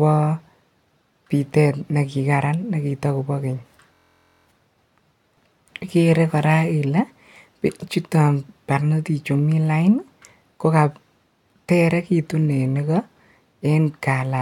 biteet nekikaran nekitokobo keny, ikeree kora ilee bichuton barnotichu mii lain ko katerekitun en ikoo en kalaket.